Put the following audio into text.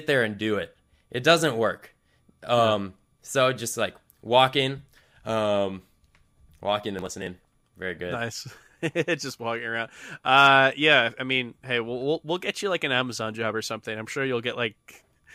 there and do it, it doesn't work. Um, yeah. So just like walking, um, walking and listening. Very good. Nice. just walking around. Uh, yeah. I mean, hey, we'll, we'll we'll get you like an Amazon job or something. I'm sure you'll get like